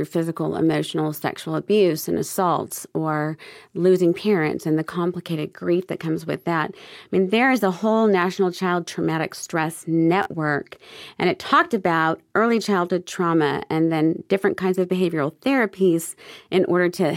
physical, emotional, sexual abuse and assaults or losing parents and the complicated grief that comes with that. I mean, there is a whole National Child Traumatic Stress Network, and it talked about early childhood trauma and then different kinds of behavioral therapies in order to